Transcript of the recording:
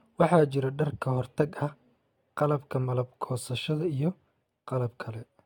waxaa jira dhar ka hortag ah, qalabka malab goosashada, iyo qalab kale.